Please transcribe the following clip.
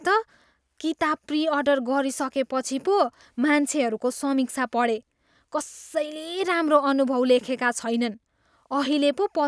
त किताब pre order गरिसकेपछि पो मान्छेहरूको समीक्षा पढेँ। कसैले राम्रो अनुभव लेखेका छैनन्! अहिले पो